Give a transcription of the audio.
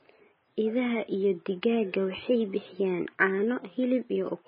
idaha, iyo digaagga waxay bixiyaan caano, hilib, iyo